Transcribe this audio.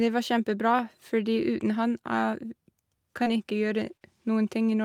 det var kjempebra, fordi uten han jeg v kan ikke gjøre noen ting i